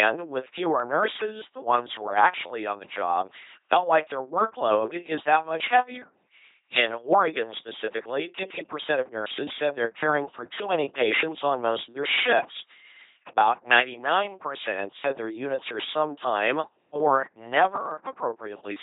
And with fewer nurses, the ones who are actually on the job felt like their workload is that much heavier. In Oregon specifically, 50% of nurses said they're caring for too many patients on most of their shifts. About 99% said their units are sometime or never appropriately